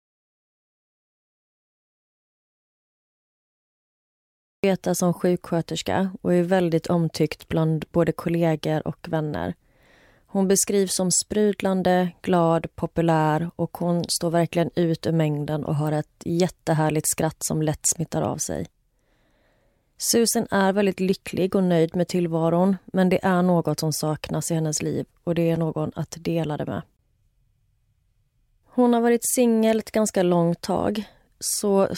en arbetar som sjuksköterska och är väldigt omtyckt bland både kollegor och vänner. Hon beskrivs som sprudlande, glad, populär och hon står verkligen ut ur mängden och har ett jättehärligt skratt som lätt smittar av sig. Susan är väldigt lycklig och nöjd med tillvaron men det är något som saknas i hennes liv och det är någon att dela det med. Hon har varit singel ett ganska långt tag så